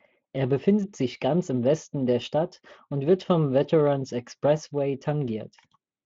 Er befindet sich ganz im Westen der Stadt und wird vom "Veterans Expressway" tangiert.